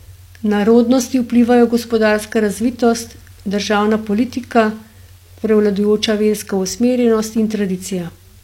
Na rodnosti vplivajo gospodarska razvitost, državna politika, prevladujoča verska usmerjenost in tradicija.